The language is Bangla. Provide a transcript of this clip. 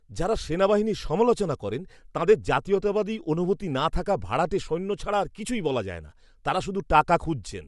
যাঁরা সেনাবাহিনীর সমালোচনা করেন, তাঁদের জাতীয়তাবাদী অনুভূতি না থাকা ভাড়াটে সৈন্য ছাড়া আর কিছুই বলা যায় না। তাঁরা শুধু টাকা খুঁজছেন।